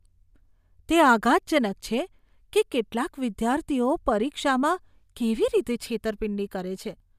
તે આઘાતજનક છે કે કેટલાક વિદ્યાર્થીઓ પરીક્ષામાં કેવી રીતે છેતરપિંડી કરે છે